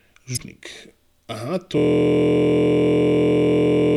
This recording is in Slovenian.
Župnik: 'Aha, to